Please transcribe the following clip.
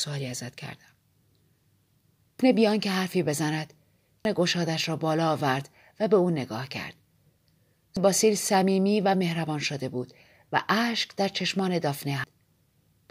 سوالی ازت کردم. دافنه بیان که حرفی بزند گشادش را بالا آورد و به او نگاه کرد. باسیل صمیمی و مهربان شده بود و اشک در چشمان دافنه حلقه